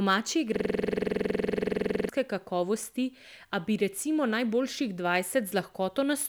Domači igralci kakovosti, a bi recimo najboljših dvajset z lahkoto